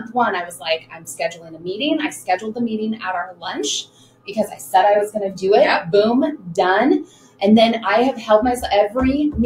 one, I was like, I'm scheduling a meeting. I scheduled the meeting at our lunch because I said I was going to do it. Yep. Boom, done. And then I have held myself, every